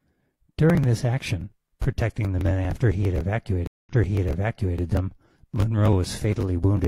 During this action-protecting the men after he had evacuated them-Munro was fatally wounded.